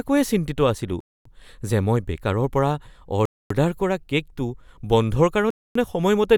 সঁচাকৈয়ে চিন্তিত আছিলো যে মই বেকাৰৰ পৰা অৰ্ডাৰ কৰা কে'কটো বন্ধৰ কাৰণে সময়মতে